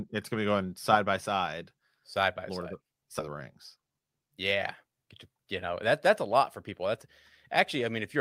It's going to be going side by side. Side by Lord side. The, side of the Rings. Yeah, you know that that's a lot for people. That's actually, I mean, if you're